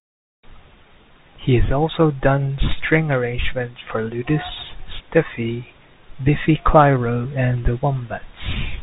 He has also done string arrangements for Ludus, Stefy, Biffy Clyro and The Wombats.